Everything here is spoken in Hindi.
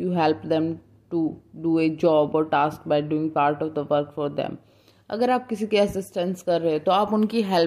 you help them to do a job और task by doing part of the work for them अगर आप किसी के असिस्टेंस कर रहे हो तो आप उनकी हेल्प